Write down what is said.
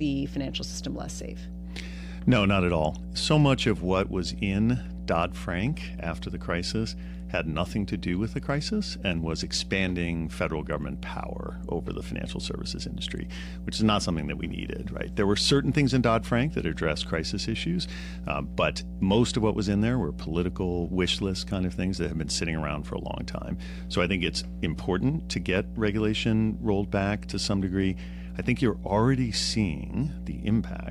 the financial system less safe? No, not at all. So much of what was in Dodd Frank after the crisis had nothing to do with the crisis and was expanding federal government power over the financial services industry, which is not something that we needed, right? There were certain things in Dodd Frank that addressed crisis issues, uh, but most of what was in there were political wish list kind of things that have been sitting around for a long time. So I think it's important to get regulation rolled back to some degree. I think you're already seeing the impact